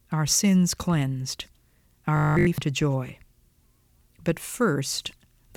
our sins cleansed, our griefs to joy. But first,